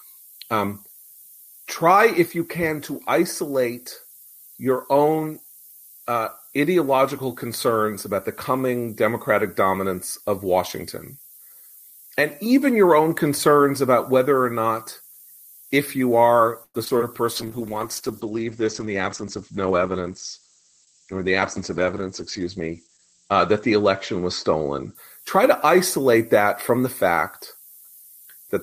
Um, try if you can to isolate your own uh, ideological concerns about the coming democratic dominance of Washington and even your own concerns about whether or not if you are the sort of person who wants to believe this in the absence of no evidence or the absence of evidence excuse me uh, that the election was stolen try to isolate that from the fact that